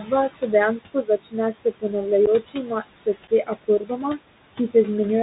se dejansko začne s ponavljajočima se C akordoma, ki se izmenjujeta